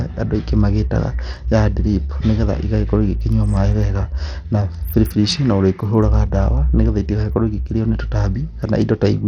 andũ angĩ mamĩgĩtaga ya drip nĩgetha ĩgagĩkorwo ĩgĩkĩnyũa maĩ wega na biribiri ici no ũrĩgĩkoragwo ũgĩkĩhũra ndawa nĩgetha ĩtĩgagĩkorwo ĩkĩrĩo nĩ tũtambi kana indo ta igũnyũ